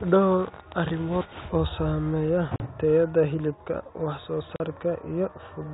dhowr arrimood oo saameeya tayada hilibka, wax-soo-saarka, iyo